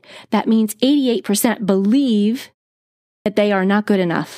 That means 88% believe that they are not good enough.